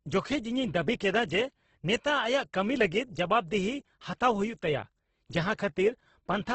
ᱡᱚᱠᱷᱮᱡ ᱤᱧᱤᱧ ᱫᱟᱹᱵᱤ ᱠᱮᱫᱟ ᱡᱮ ᱱᱮᱛᱟ ᱟᱭᱟᱜ ᱠᱟᱹᱢᱤ ᱞᱟᱹᱜᱤᱫ ᱡᱚᱵᱟᱵᱽᱫᱤᱦᱤ ᱦᱟᱴᱟᱣ ᱦᱩᱭᱩᱜ ᱛᱟᱭᱟ ᱡᱟᱸᱦᱟ ᱠᱷᱟᱹᱛᱤᱨ ᱯᱟᱱᱛᱷᱟ